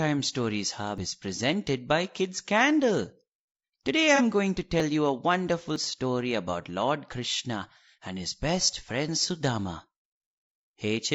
stories hub is presented by Kids Candle. Today I'm going to tell you a wonderful story about Lord Krishna and his best friend Sudama. Hey